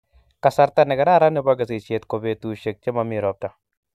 Kasarta ne kararan nebo kesisishet ko petushek che mami ropta